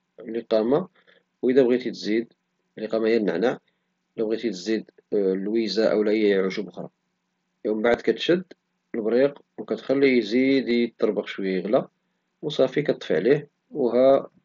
ليقامة (النعناع) وإذا بغيتي زيد اللويزة أو أي عشوب أخرى ومن بعد كتشد البريق وكتخليه يزيد يطبخ - يغلي مزيان وصافي كتطفي عليه وها